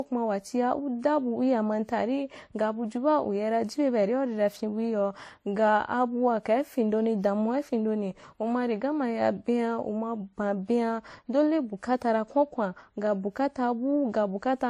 kuma wachia u dabu uya manta arī, ga buju baa uyaana ji be be aria uyaina ji be bearì abua kai fendoni damua i fen doni uma riga ma ya ben’a uma ban bena dole bukata na kwankwan ga bukata buu ga bukata